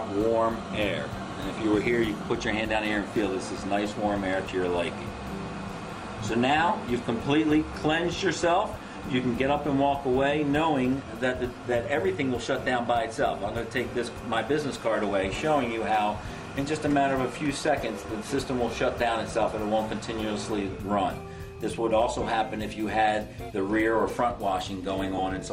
warm air. And if you were here, you can put your hand down here and feel this is nice warm air to your liking. So now you've completely cleansed yourself you can get up and walk away knowing that, the, that everything will shut down by itself. I'm going to take this my business card away, showing you how in just a matter of a few seconds the system will shut down itself and it won't continuously run. This would also happen if you had the rear or front washing going on and